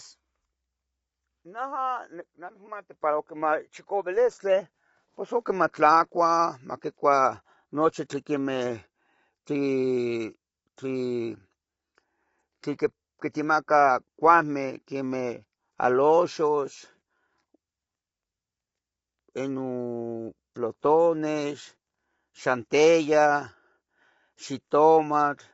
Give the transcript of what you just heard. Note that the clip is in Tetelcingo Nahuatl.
naja para nachmaca chicavilistli matlacua, maquicua nochi tlen quimeh tlen quitemaca comeh quemeh: aloxox, inon plotonex, xanteya, xitomatl.